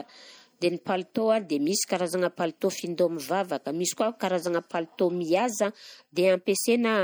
dia ny palitao a dia misy karazagna palitao findao mivavaka, misy koa karazagna palitao mihaza dia ampiasaina